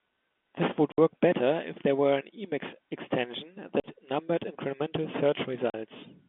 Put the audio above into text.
This would work better if there were an Emacs extension that numbered incremental search results.